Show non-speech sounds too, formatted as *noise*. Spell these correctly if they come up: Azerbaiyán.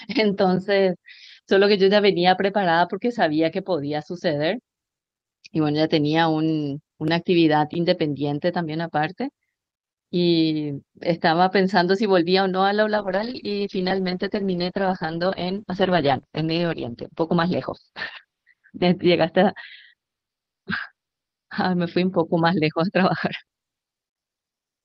Entonces, solo que yo ya venía preparada porque sabía que podía suceder. Y bueno, ya tenía un, una actividad independiente también aparte y estaba pensando si volvía o no a lo laboral y finalmente terminé trabajando en Azerbaiyán, en Medio Oriente, un poco más lejos. *laughs* Me- Llegaste a, ah, me fui un poco más lejos a trabajar